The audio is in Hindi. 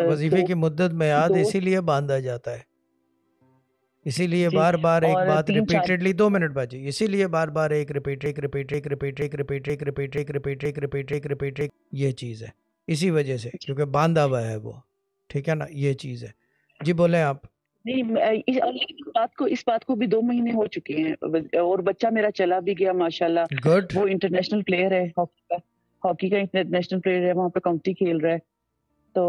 वजीफे तो की मुद्दत में याद तो इसीलिए बांधा जाता है इसीलिए बार बार एक बात रिपीटेडली दो मिनट बाजी इसीलिए बार बार एक रिपीटेडली ये चीज़ है इसी वजह से क्योंकि बांधा हुआ है वो ठीक है ना ये चीज़ है जी बोले आप नहीं इस बात को इस बात को भी दो महीने हो चुके हैं और बच्चा मेरा चला भी गया माशाल्लाह गुड वो इंटरनेशनल प्लेयर है ہاکی کا کا انٹرنیشنل پلیئر ہے ہے ہے ہے ہے ہے وہاں پہ پہ کھیل رہا تو